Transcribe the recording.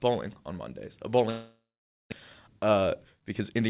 bowling on Mondays, a bowling uh, because Indiana